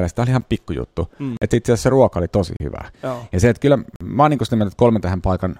tämä oli ihan pikkujuttu. Mm. Että itse asiassa se ruoka oli tosi hyvää. Joo. Ja se, että kyllä mä oon niin että kolme tähän paikan,